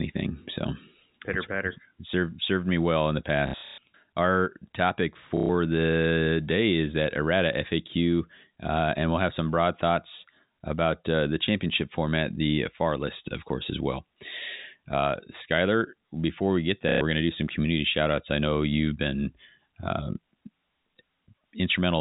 anything. So pitter patter served served me well in the past. Our topic for the day is that errata FAQ, uh, and we'll have some broad thoughts about uh, the championship format, the far list, of course, as well. Uh, Skyler, before we get that, we're going to do some community shout outs. I know you've been uh, instrumental